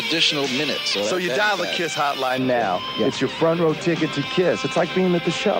additional minute. So, so you dial the KISS hotline now. Yeah. It's your front row ticket to KISS. It's like being at the show.